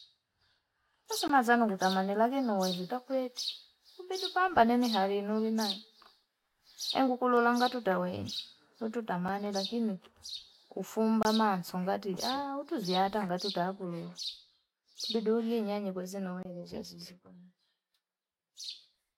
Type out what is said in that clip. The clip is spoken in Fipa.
Kwa zani kutamani, lakini uwezuwa mtakoeji. Kupitu pamba nini harinuri nani. Engu kululanga tutawene. Tutamane, lakini kufumba. Mamsongati, haa, utuziata nga tutakulu. Kupitu uli nyanyi kuweze na uwezuwa zizipo.